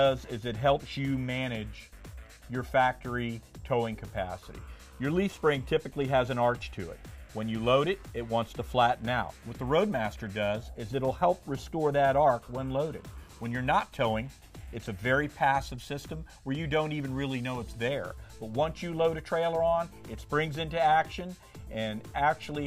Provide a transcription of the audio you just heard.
does is it helps you manage your factory towing capacity. Your leaf spring typically has an arch to it. When you load it, it wants to flatten out. What the Roadmaster does is it'll help restore that arc when loaded. When you're not towing, it's a very passive system where you don't even really know it's there. But once you load a trailer on, it springs into action and actually